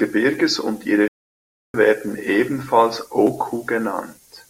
Gebirges und ihre werden ebenfalls Oku genannt.